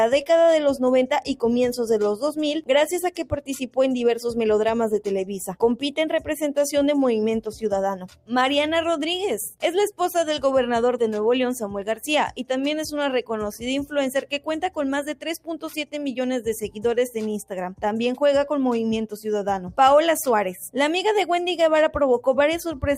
la década de los 90 y comienzos de los 2000 gracias a que participó en diversos melodramas de Televisa. Compite en representación de Movimiento Ciudadano. Mariana Rodríguez es la esposa del gobernador de Nuevo León Samuel García y también es una reconocida influencer que cuenta con más de 3.7 millones de seguidores en Instagram. También juega con Movimiento Ciudadano. Paola Suárez, la amiga de Wendy Guevara provocó varias sorpresas